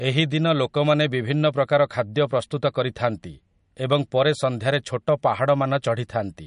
ଏହି ଦିନ ଲୋକମାନେ ବିଭିନ୍ନ ପ୍ରକାର ଖାଦ୍ୟ ପ୍ରସ୍ତୁତ କରିଥାନ୍ତି ଏବଂ ପରେ ସନ୍ଧ୍ୟାରେ ଛୋଟ ପାହାଡ଼ମାନ ଚଢ଼ିଥାନ୍ତି ।